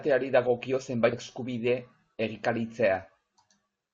dagokio zenbait eskubide egikaritzea.